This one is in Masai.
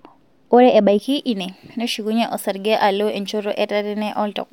ore ebaiki ine, neshukunyie osarge alo enchoto etatene oltau.